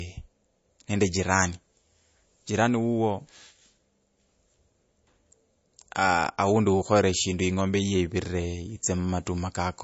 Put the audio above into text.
nende jirani, jirani uwo aa aundi ukholire shindu ing’ombe yiye ivilire yitsire mumatuma kako